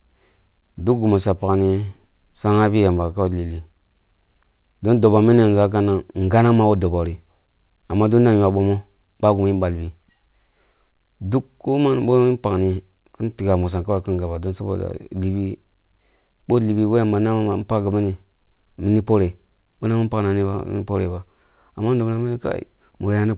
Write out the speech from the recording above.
duk gumu suya pakni sugyabi yamba kawai lih. Dob pakni sughabi yamba kawai lih. Dob doban mini yanʒu haka nan, ngannam ko dobori, amma tunda ywa bomoh, bami gimi balli. Duk koman bon pakni kin tigha musun kawai kin gaba saboda, libi boh libi yamba ne ma pak gimi ni porah boh wuni pak no mini ba, ni poreh ba, amma yin dobna mini ma, muram yani